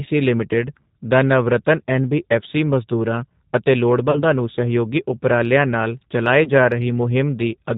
limited, the Navratna NBFC ਮਜ਼ਦੂਰਾਂ ਅਤੇ ਲੋੜਵੰਦਾਂ ਨੂੰ ਸਹਿਯੋਗੀ ਉਪਰਾਲਿਆਂ ਨਾਲ ਚਲਾਏ ਜਾ ਰਹੀ ਮੁਹਿੰਮ ਦੀ